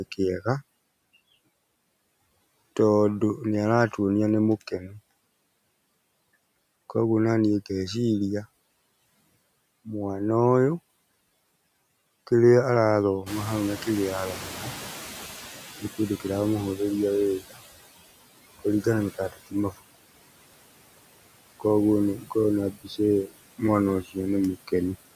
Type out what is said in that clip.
kĩega, tondũ nĩaratuonia nĩ mũkenu. Koguo onaniĩ ngeciria mwana ũyũ kĩrĩa arathoma hau na kĩrĩa arona nĩ kĩndũ kĩramũhũthĩria wĩra kũringana na atĩ ti mabuku, koguo ũkona mbica ĩyo mwana ũcio nĩ mũkenu.